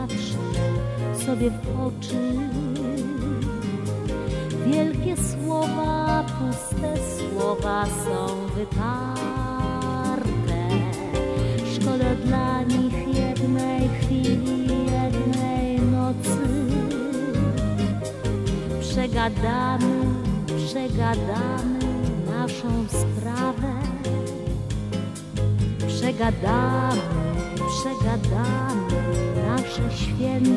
sobie w oczy. Wielkie słowa, puste słowa są wyparte. Szkoda dla nich jednej chwili, jednej nocy. Przegadamy przegadamy naszą sprawę. Przegadamy, przegadamy nasze święto.